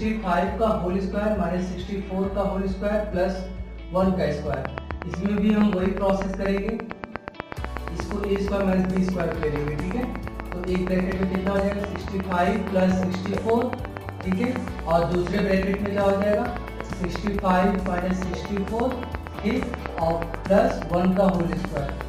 65 का whole square minus sixty का whole square plus one का स्क्वायर इसमें भी हम वही प्रोसेस करेंगे इसको A square minus B square ले लेंगे ठीक है तो एक ब्रैकेट में कितना हो जाएगा 65 प्लस 64 ठीक है और दूसरे ब्रैकेट में क्या हो जाएगा 65 फाइव माइनस सिक्सटी ठीक और प्लस वन का होल स्क्वायर